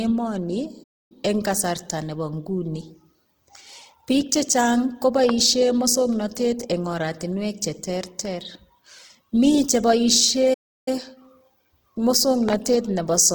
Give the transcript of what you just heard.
emoni eng' kasarta nebo nguni biik chechang' koboishe moswong'notet eng' oratinwek cheterter mi cheboishe moswong'notet nebo